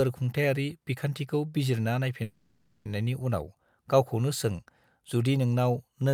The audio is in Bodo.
खुंथायारि बिखान्थिखौ बिजिरना नायफिननायनि उनाव, गावखौनो सों जुदि नोंनाव